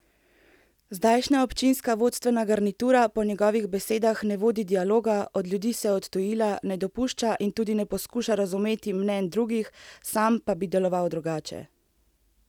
Zdajšnja občinska vodstvena garnitura po njegovih besedah ne vodi dialoga, od ljudi se je odtujila, ne dopušča in tudi ne poskuša razmeti mnenj drugih, sam pa bi deloval drugače.